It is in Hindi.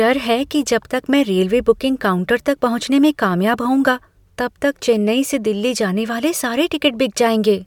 डर है कि जब तक मैं रेलवे बुकिंग काउंटर तक पहुँचने में कामयाब होऊँगा तब तक चेन्नई से दिल्ली जाने वाले सारे टिकट बिक जाएंगे।